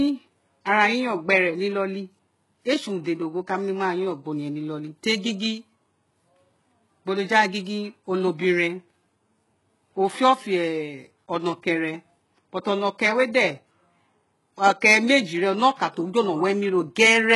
arayiyon gbere ni inoli éè sé urun o urun o wun ka némi mu arayiyon gbe inoli téri gingin bojoghaoe gingin onobiran o fe ofo ekẹrẹn but okẹrẹn wé de ekeren meeji wé one okan ti o julo ni emi ro gere